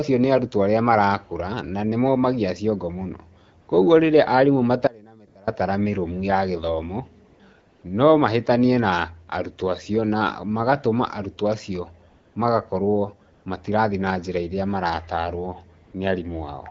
acio nĩ arutwo acio nĩ arĩa marakũra na nĩ moomagia ciongo mũno. Kwoguo rĩrĩa arimũ matarĩ mĩtaratara mĩrũmu ya githomo, no mahĩtanie na arutwo acio, na magatũma arutwo acio magakorwo matirathi na njĩra ĩrĩa marataarwo nĩ arimũ ao.